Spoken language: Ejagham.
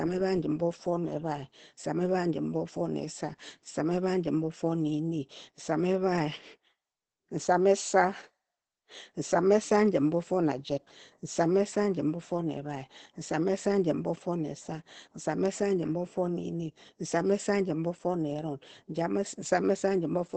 ebhae njim bofo na ebhae, nsam ebhae njim bofo na esa, nsam ebhae njim bofo na eni, nsam ebhae, nsam esa, nsam esa njim bofo na jit, nsam esa njim bofo na ebhae, nsam esa njim bofo na esa, nsam esa njim bofo na eni, nsam esa njim bofo na eron, nsam esa njim bofo